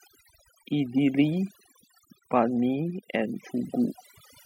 Idili Banh Mi and Fugu